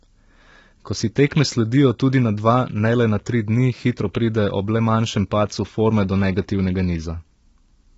Ko si tekme sledijo tudi na dva ne le na tri dni, hitro pride ob le manjšem padcu forme do negativnega niza.